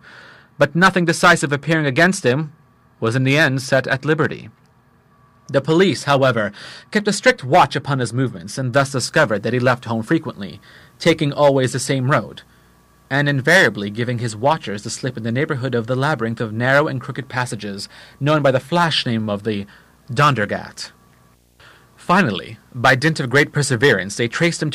but nothing decisive appearing against him was in the end set at liberty. The police, however, kept a strict watch upon his movements and thus discovered that he left home frequently, taking always the same road, and invariably giving his watchers the slip in the neighborhood of the labyrinth of narrow and crooked passages known by the flash name of the Dondergat. Finally, by dint of great perseverance, they traced him